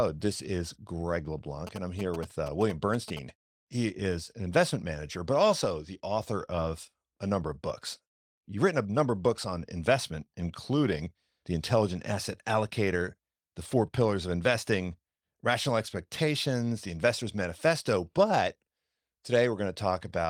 This is Greg LeBlanc, and I'm here with uh, William Bernstein. He is an investment manager, but also the author of a number of books. You've written a number of books on investment, including The Intelligent Asset Allocator, The Four Pillars of Investing, Rational Expectations, The Investor's Manifesto. But today we're going to talk about